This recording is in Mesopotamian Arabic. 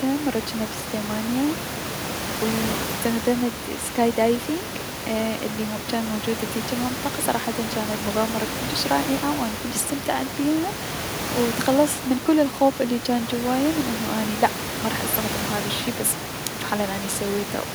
ايي- مرة اني جنت بسليمانية و ايي- استخدمت السكاي دايفينك الي جانت موجودة بديج المنطقة صراحة جانت مغامرة كلش رائعة و اني كلش استمتعت بيها و تخلصت من كل الخوف الي جان جواي من انو اني لا مراح استخدم هذا الشي بس لا فعلا اني سوسته